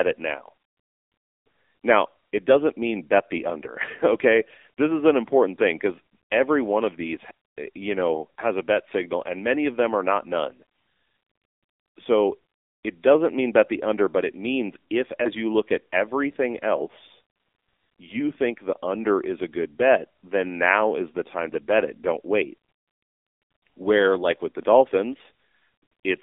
it now. Now, it doesn't mean bet the under. Okay. This is an important thing because every one of these, eh, you know, has a bet signal and many of them are not none. So it doesn't mean bet the under, but it means if, as you look at everything else, you think the under is a good bet, then now is the time to bet it. Don't wait. Where, like with the Dolphins, it's